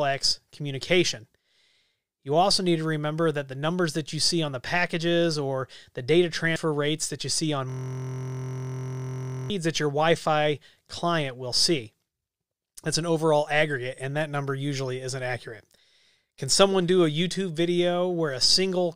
duplex communication. You also need to remember that the numbers that you see on the packages or the data transfer rates that you see on speeds that your Wi Fi client will see. That's an overall aggregate, and that number usually isn't accurate. Can someone do a YouTube video where a single